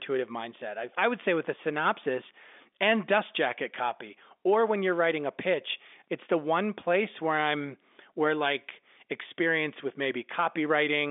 mindset. I, I would say with a synopsis and dust jacket copy, or when you're writing a pitch, it's the one place where I'm where like experience with maybe copywriting